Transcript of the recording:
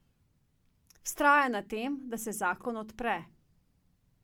Vztraja na tem, da se zakon odpre.